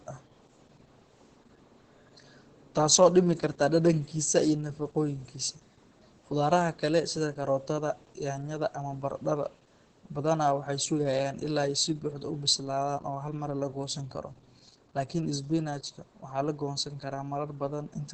ah, taas oo dhimi karta dhadhankiisa iyo nafaqooyinkiisa. Khudaaraha kale sida karootada, yaanyada, ama baradhada badanaa waxay sugayaan illaa ay si buuxda u bislaadaan oo hal mar la goosan karo. Laakiin isbinajka waxaa la goostaa marar badan intii